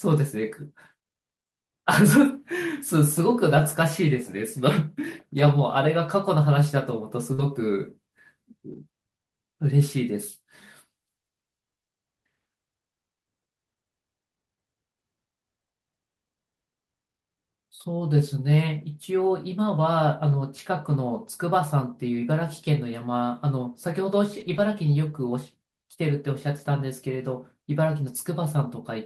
そうですね。くあそう、そうすごく懐かしいですね。その、いやもうあれが過去の話だと思うとすごく嬉しいです。そうですね。一応今は、あの、近くの筑波山っていう茨城県の山、あの、先ほどおし茨城によくおし来てるっておっしゃってたんですけれど、茨城の筑波山とか行